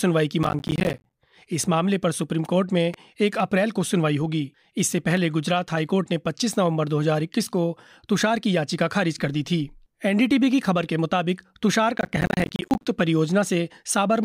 सुनवाई की मांग की है इस मामले पर सुप्रीम कोर्ट में एक अप्रैल को सुनवाई होगी इससे पहले गुजरात हाईकोर्ट ने 25 नवंबर 2021 को तुषार की याचिका खारिज कर दी थी एनडीटीवी की खबर के मुताबिक तुषार का कहना है कि उक्त परियोजना से साबरमती